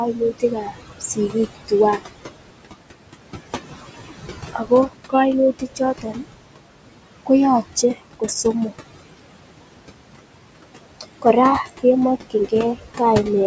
koinutikab sikik twan Ako koimutik choton nii koyoche kosomok. Koraa kemokingee kainengung